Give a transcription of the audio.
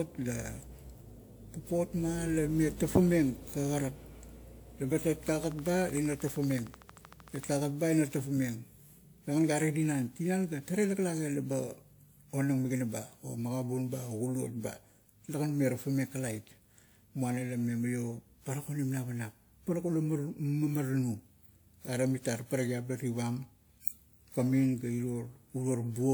la, papot ma lame tafameng kagarat. laba let kagat ba, ina tafameng, let kagat ba ina tafameng. Telegan gare tinan, tina ga, tara ia laklage laba onang migana ba, o magabun ba, o kulot ba, talegan me tafameng kalait muana lame maio parak onim navanap parak ula muru, mamaranu, are mitar parakiap la tivam, kamin ga iro uro